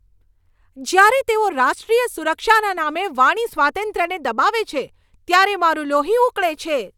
જ્યારે તેઓ રાષ્ટ્રીય સુરક્ષાના નામે વાણી સ્વાતંત્ર્યને દબાવે છે ત્યારે મારું લોહી ઉકળે છે.